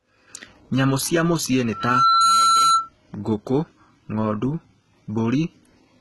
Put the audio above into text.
Nyamũ cia mũcĩĩ nĩ ta ng’ombe, ngũkũ, ng’ondu, mbũri,